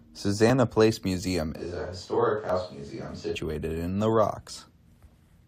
Susannah Place Museum is a historic house museum situated in The Rocks.